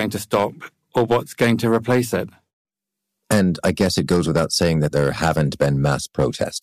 to stop or what's going to replace it. And I guess it goes without saying that there haven't been mass protests